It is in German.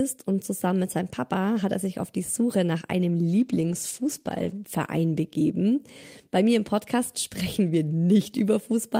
und zusammen mit seinem Papa hat er sich auf die Suche nach einem Lieblingsfußballverein begeben. Bei mir im Podcast sprechen wir nicht über Fußball,